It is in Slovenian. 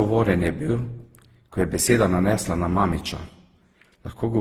zgovoren je bil, ko je beseda nanesla na Mamića: "Lahko